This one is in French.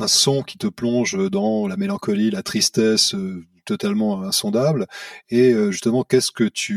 un son qui te plonge dans la mélancolie, la tristesse, euh, totalement insondable? Et, euh, justement, qu'est-ce que tu,